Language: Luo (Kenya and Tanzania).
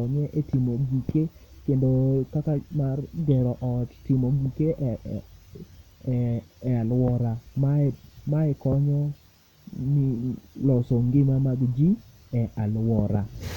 konye e timo gike kendo kaka mar gero ot timo gike e aluora, mae konyo e loso ngima mag ji e aluora